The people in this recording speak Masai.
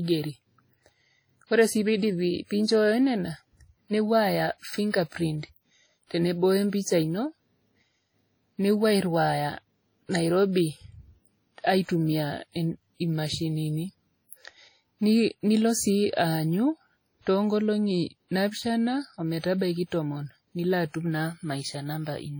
piigeri ore sii peidipi pinchooyo nena nepuo aya fingerprint tenebo wem picha ino nepuo airriwaya nairobi aitumia imashinini nilo sii aanyu tonkolong'i napishana ometabaiki tomon nilo atum naa ]maisha namba ino.